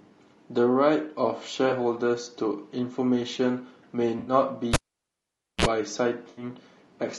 the right of shareholders to information may not be by citing